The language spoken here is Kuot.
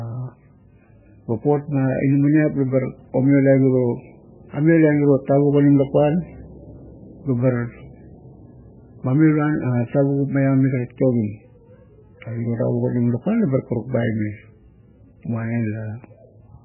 papot ma inamaniap labar omiolaing iro, ameolaing iro tavuk onim lakuan, gabar mameuluan tavukup maiam mila taktogim. Pa iro tavuk onim lakuan labar karuk ba aime. Muana la,